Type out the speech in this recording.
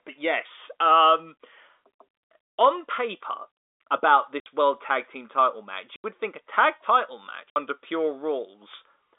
But yes, um, on paper about this World Tag Team title match, would think a tag title match under pure rules.